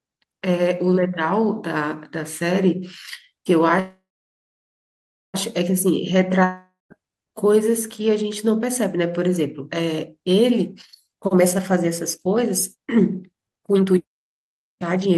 é, o legal da, da série, que eu acho, é que assim, retrata coisas que a gente não percebe, né? Por exemplo, é, ele. começa a fazer essas coisas com o intuito de dar dinheiro